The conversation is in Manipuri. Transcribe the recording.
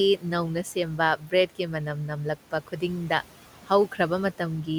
ꯅꯧꯅ ꯁꯦꯝꯕ ꯕ꯭ꯔꯦꯗꯀꯤ ꯃꯅꯝ ꯅꯝꯂꯛꯄ ꯈꯨꯗꯤꯡꯗ ꯍꯧꯈ꯭ꯔꯕ ꯃꯇꯝꯒꯤ